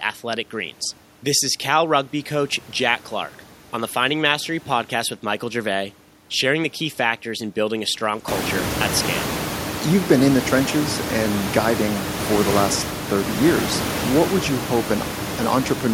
Athletic Greens. This is Cal rugby coach Jack Clark on the Finding Mastery podcast with Michael Gervais, sharing the key factors in building a strong culture at scale. You've been in the trenches and guiding for the last 30 years. What would you hope an, an entrepreneur